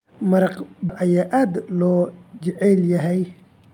Maraq ayaa aad loo jecel yahay.